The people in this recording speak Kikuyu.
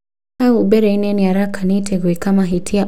Haũ mbereinĩ nĩarakanĩte gwĩka mahĩtia